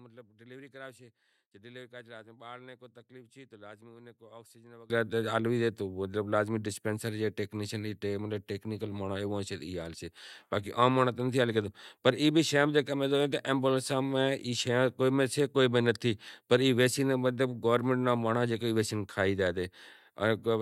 مطلب ڈلیوری کراسے باقی عام مانڑو ناں ہالے۔